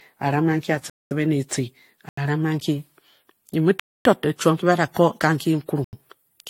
a- ram kanki a- tcibe ne etci a- ram kank. Bi muu to ne chiom nki ba da ka oka ke nkurung,